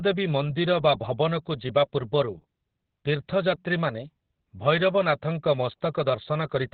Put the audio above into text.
ମନ୍ଦିର ବା ଭବନକୁ ଯିବା ପୂର୍ବରୁ ତୀର୍ଥଯାତ୍ରୀମାନେ ଭୈରବନାଥଙ୍କ ମସ୍ତକ ଦର୍ଶନ